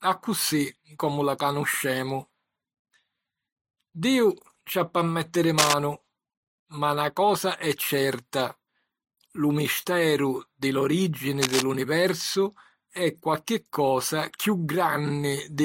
accussì comu la canùscemu. Diu ci appi a mèttiri manu. Ma na cosa è certa: lu misteru di l'orìgini di l'universu è qualchi cosa chiù granni di